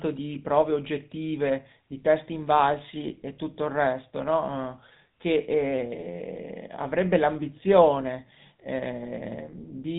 di prove oggettive, di test invalsi e tutto il resto, no? Eh, che eh, avrebbe l'ambizione eh, di